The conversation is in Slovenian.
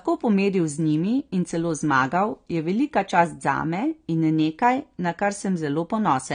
pomeril z njimi in celo zmagal, je velika čast zame in nekaj, na kar sem zelo ponosen.